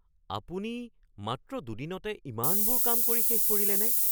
আপুনি মাত্ৰ দুদিনতে ইমানবোৰ কাম কৰি শেষ কৰিলেনে?